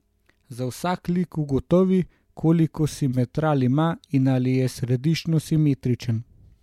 Za vsak lik ugotovi, koliko simetral ima in ali je središčno simetričen.